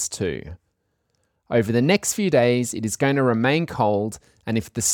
too. Over the next few days, it is going to remain cold, and if the